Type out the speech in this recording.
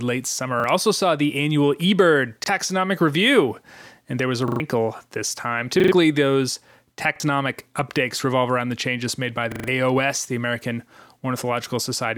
late summer, also saw the annual eBird taxonomic review. And there was a wrinkle this time. Typically, those taxonomic updates revolve around the changes made by the AOS, the American Ornithological Society